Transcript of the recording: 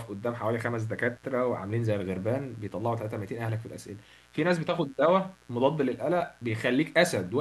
قدام حوالي خمس دكاتره وعاملين زي الغربان بيطلعوا 300 اهلك في الاسئله في ناس بتاخد دواء مضاد للقلق بيخليك اسد